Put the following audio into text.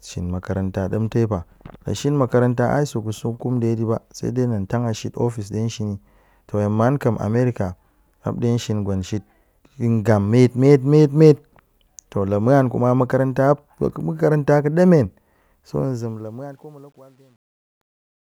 shin makaranta ta̱ ɗemtei fa, la shin makaranta ai sup ga̱ sup kum ɗeɗi ba, tse dei hen tong tang a shit ofis ɗe hen shin yi, hen man kem amerika muop nɗe tong shin gwen shit yi ngam met met met met ton la muan kuma makaranta hok a makaranta ga̱ɗemen, so hen zem la muan ko muop la kwal nda̱ hen,